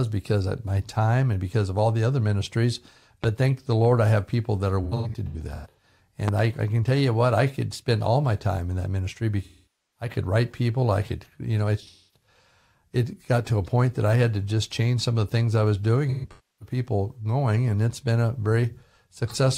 because at my time and because of all the other ministries. But thank the Lord, I have people that are willing to do that. And I, I can tell you what, I could spend all my time in that ministry because could write people. I could, you know, it's it got to a point that I had to just change some of the things I was doing and put other people going. And it's been a very successful